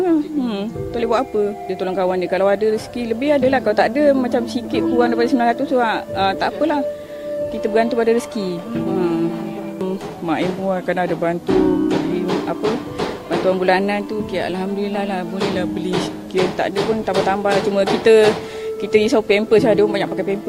lah. Hmm, boleh buat apa. Dia tolong kawan dia. Kalau ada rezeki lebih adalah. Kalau tak ada macam sikit kurang daripada RM900 tu uh, tak apalah. Kita bergantung pada rezeki. Hmm. hmm. Mak Ibu akan ada bantu di apa bantuan bulanan tu okay, alhamdulillah lah bolehlah beli kira okay, tak ada pun tambah-tambah cuma kita kita risau pampers lah dia banyak pakai pampers